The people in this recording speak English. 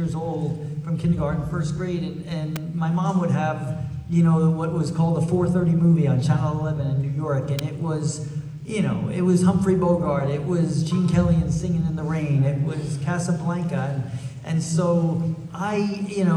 years old, from kindergarten, first grade, and, and my mom would have, you know, what was called the 4.30 movie on Channel 11 in New York, and it was you know, it was Humphrey Bogart, it was Gene Kelly and Singing in the Rain, it was Casablanca. And, and so I, you